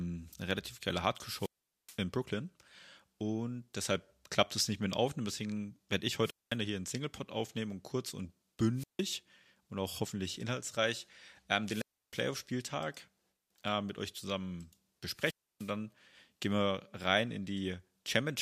ähm, eine relativ geile Hardcore-Show in, Brooklyn. Und deshalb klappt es nicht mit dem Aufnehmen, deswegen werde ich hier einen Single-Pod aufnehmen und kurz und bündig und auch hoffentlich inhaltsreich ähm, Playoff-Spieltag äh, mit euch zusammen besprechen dann gehen wir rein in die Championship